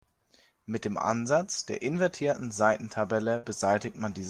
Mit dem Ansatz der invertierten Seitentabelle beseitigt man dieses